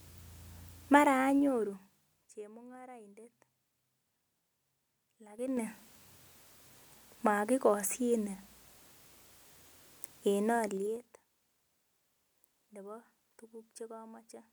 Mara anyoru chemungaroindet lagini mokikosyine en olyet nebo tuguk che kamoche.